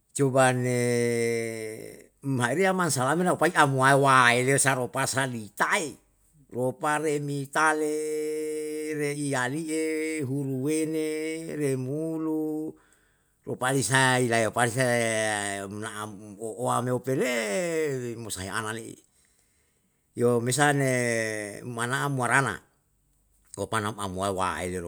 coba le maheria mansalame na opae amwae waele sa ropasa litae, ropare mitale, reiya li'e, huruwene, remulu, ropalisae ilai rapalisae um na am o uwa me ope le, mo sahe ana le'e. Yo mesal ne mana'a muwarana, ropana amwae waele